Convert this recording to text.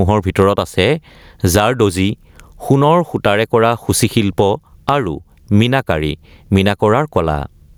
ভিতৰত আছে জাৰদোজী - সোণৰ সূতাৰে কৰা সুঁচীশিল্প আৰু মীনাকাৰী - মীনাকৰাৰ কলা।